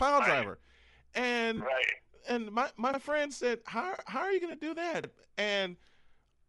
pile driver. And right. and my my friend said, "How how are you going to do that?" And